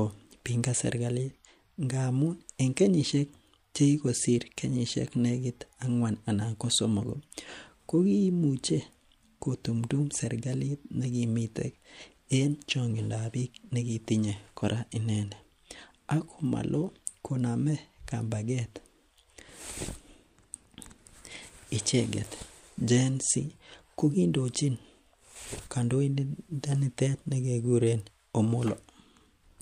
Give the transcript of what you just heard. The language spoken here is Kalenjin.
kopingan serkalit ngamun en kenyisiek chekikosir kenyisiek nekit ang'wan anan ko somok kokimuche kotumtum serkalit nekimiten en chongindab biik nekitinye kora inendet ak komoloo konome kambaket icheket Gen Z ko kindochin kandoindonitet nekekuren Omollo.